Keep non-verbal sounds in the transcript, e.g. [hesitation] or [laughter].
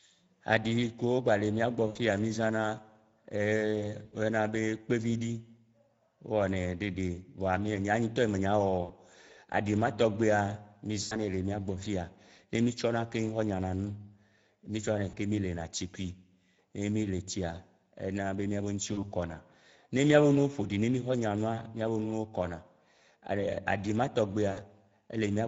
Aɖi kewo gba le mìagbɔ fiya le mìzãna, [hesitation] wo yɔna be kpeviɖi, wo wɔ nɛ ɖoeɖe voa nyea nye ya ŋtɔ nye me nya ewɔwɔ. Aɖi ma tɔŋgbea mì zãnɛ le mìagbɔ fiya, ye mitsɔna kem xɔ nyana nu, mì tsɔnɛ keŋ mì lena tsi kui. Ne mì letsi, enana be mìabe ŋtiwo kɔna, ne míabe nuwo ƒo ɖia ne mixɔ nyanua, mìabe nuwo kɔna, aɖi ma tɔŋgbia, ele mìa